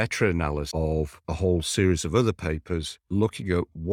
meta analysis of a whole series of other papers looking at what